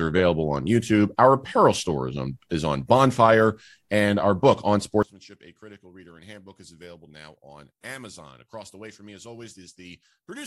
are available on YouTube. Our apparel store is on, is on Bonfire, and our book on sportsmanship, A Critical Reader and Handbook, is available now on Amazon. Across the way from me, as always, is the producer